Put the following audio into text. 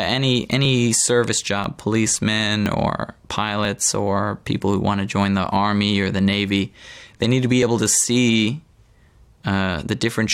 any any service job, policemen or pilots or people who want to join the army or the navy, they need to be able to see uh, the different